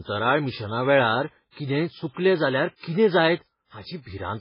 अंतराळ मिशनावेळार कितेंय चुकलें जाल्यार कितें जायत हाची भिरांत